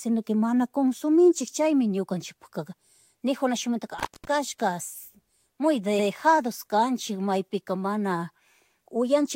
sino mana consuminchik chaymi ñukanchikpaka nejunashimunta ashka, ashka, muy dejados kanchik maypika mana uyanchik,